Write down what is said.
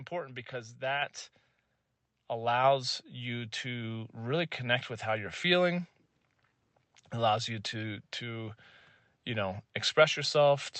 important because that allows you to really connect with how you're feeling. Allows you to to you know express yourself